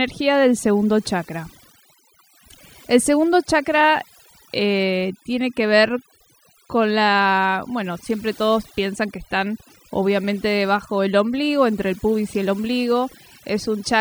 energía del segundo chakra. El segundo chakra eh, tiene que ver con la, bueno, siempre todos piensan que están obviamente debajo del ombligo, entre el pubis y el ombligo. Es un